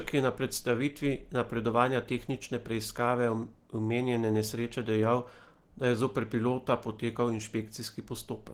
je na predstavitvi napredovanja tehnične preiskave omenjene nesreče dejal, da je zoper pilota potekal inšpekcijski postopek.